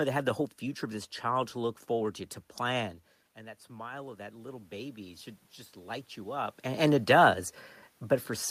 they have the whole future of this child to look forward to, to plan, and that smile of that little baby should just light you up, and, and it does. But for